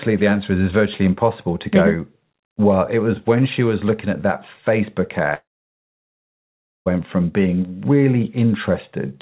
the answer is it's virtually impossible to go. Mm-hmm well, it was when she was looking at that Facebook ad went from being really interested